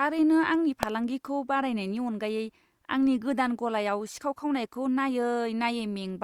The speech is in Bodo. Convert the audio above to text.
थारैनो आंनि फालांगिखौ बारायनायनि अनगायै आंनि गोदान गलायाव सिखाव खावनायखौ नाययै नाययै